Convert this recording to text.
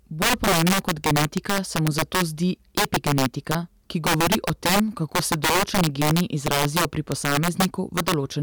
Bolj pomembna kot genetika se mu zato zdi epigenetika, ki govori o tem, kako se določeni geni izrazijo pri posamezniku, v določenem